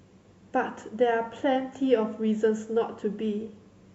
but there are plenty of reasons not to be